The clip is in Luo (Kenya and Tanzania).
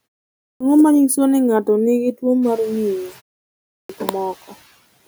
Ang’o ma nyiso ni ng’ato nigi tuwo mar ng’iyo gik moko?